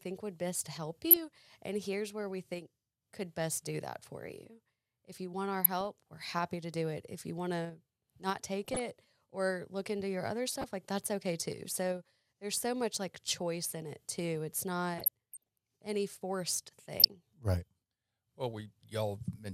think would best help you. And here's where we think could best do that for you. If you want our help, we're happy to do it. If you want to not take it or look into your other stuff, like that's okay too. So there's so much like choice in it too. It's not any forced thing. Right. Well, we y'all